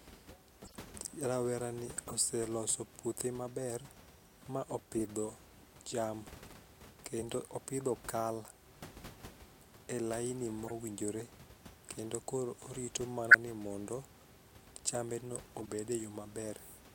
rawera ni oseloso puothe maber ma opidho cham kendo opidho kal e laini mowinjore kendo koro orito mana ni mondo chambe no obede yo maber